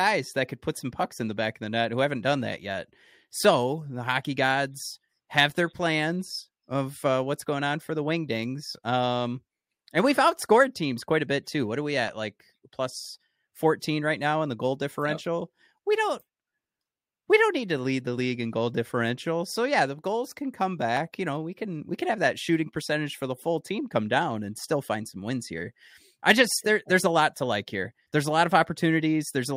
guys that could put some pucks in the back of the net who haven't done that yet. So the hockey gods have their plans of uh, what's going on for the Wingdings. Um, and we've outscored teams quite a bit too. What are we at? Like plus 14 right now in the goal differential. Yep. We don't we don't need to lead the league in goal differential. So yeah, the goals can come back. You know, we can we can have that shooting percentage for the full team come down and still find some wins here. I just there there's a lot to like here. There's a lot of opportunities. There's a